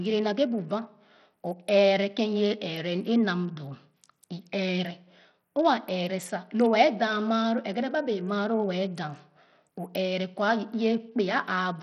yere naghe bu banh o ɛɛrɛ ken uwɛɛ ɛɛrɛ a nam e ɛɛrɛ sor waa ɛɛrɛ sa lo wɛɛ daa maalo ɛgɛrɛ ba bee maalo wɛɛ dan o ɛɛrɛ kɔ ye kpe aa